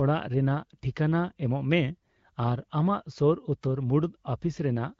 ᱚᱲᱟᱜ ᱨᱮᱱᱟᱜ ᱴᱷᱤᱠᱟᱹᱱᱟᱹ ᱮᱢᱚᱜ ᱢᱮ ᱟᱨ ᱟᱢᱟᱜ ᱥᱳᱨ ᱩᱛᱟᱹᱨ ᱢᱩᱲᱩᱫ ᱟᱹᱯᱤᱥ ᱨᱮᱭᱟᱜ